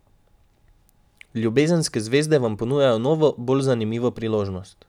Ljubezenske zvezde vam ponujajo novo, bolj zanimivo priložnost.